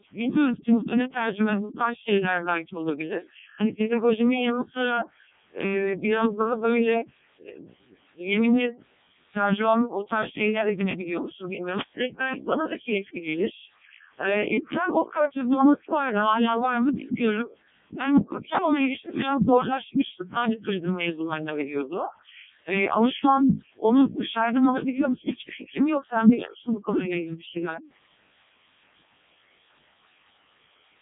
bilmiyorum simultane tercüme bu tarz şeyler belki olabilir. Hani pedagojinin yanı sıra e, biraz daha böyle e, yeminli tercümanlık o tarz şeyler edinebiliyor musun bilmiyorum rehberlik bana da keyifli gelir. Ee, eskiden go-kart uygulaması vardı, hala var mı bilmiyorum. Ben okurken ona erişim biraz zorlaşmıştı. Sadece turizm mezunlarına veriyordu. Ee, ama şu an onu dışarıdan alabiliyor musun? Hiçbir fikrim yok. Sen biliyor musun bu konuyla ilgili bir şeyler?